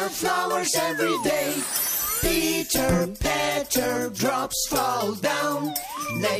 flowers every day. Peter, patter, drops fall down. Nature